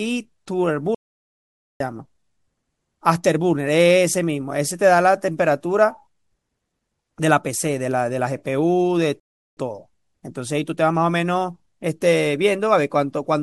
Turburner, llama. Afterburner, ese mismo. Ese te da la temperatura de la PC, de la, de la GPU, de todo. Entonces ahí tú te vas más o menos este, viendo, a ver, cuánto, cuando